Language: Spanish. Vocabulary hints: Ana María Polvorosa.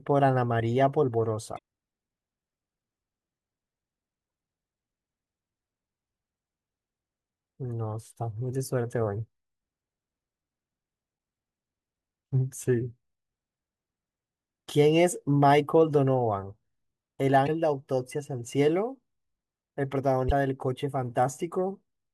por Ana María Polvorosa. No, estás muy de suerte hoy. Sí. ¿Quién es Michael Donovan? ¿El ángel de autopsias al cielo? el protagonista del coche fantástico,